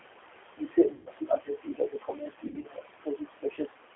he said seemed unhappy that the committee had posed questions